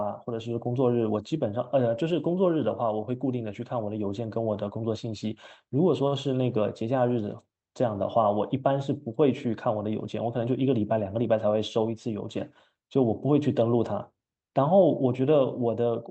或者是工作日，我基本上，呃，就是工作日的话，我会固定的去看我的邮件跟我的工作信息。如果说是那个节假日的这样的话，我一般是不会去看我的邮件，我可能就一个礼拜、两个礼拜才会收一次邮件，就我不会去登录它。然后我觉得我的